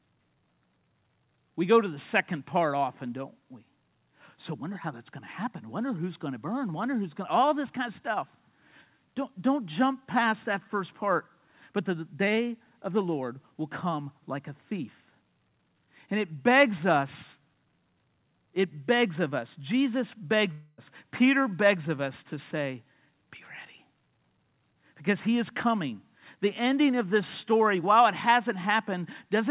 We go to the second part often, don't we? So wonder how that's going to happen. Wonder who's going to burn. Wonder who's going to, all this kind of stuff. Don't, don't jump past that first part. But the day of the Lord will come like a thief. And it begs us, it begs of us, Jesus begs us, Peter begs of us to say, be ready. Because he is coming the ending of this story, while it hasn't happened, doesn't